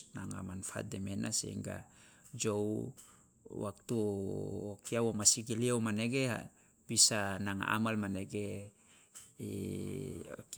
nanga manfaat demena sehinga jou waktu o kia masigilio manege bisa nanga amal manege o